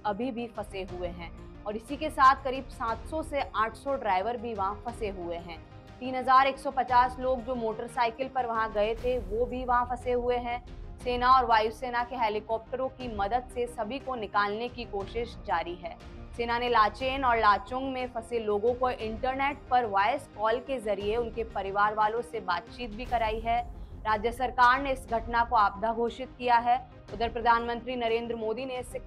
अभी भी फंसे हुए हैं और इसी के साथ करीब 700 से 800 ड्राइवर भी वहां फंसे हुए हैं 3150 लोग जो मोटरसाइकिल पर वहां गए थे वो भी वहां फंसे हुए हैं सेना और वायुसेना के हेलीकॉप्टरों की मदद से सभी को निकालने की कोशिश जारी है सेना ने लाचेन और लाचोंग में फंसे लोगों को इंटरनेट पर वॉइस कॉल के जरिए उनके परिवार वालों से बातचीत भी कराई है राज्य सरकार ने इस घटना को आपदा घोषित किया है उधर प्रधानमंत्री नरेंद्र मोदी ने